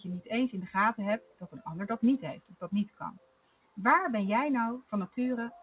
je niet eens in de gaten hebt dat een ander dat niet heeft of dat niet kan. Waar ben jij nou van nature